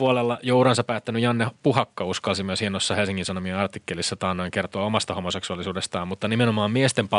puolella jo uransa päättänyt Janne Puhakka uskalsi myös hienossa Helsingin Sanomien artikkelissa taannoin kertoa omasta homoseksuaalisuudestaan, mutta nimenomaan miesten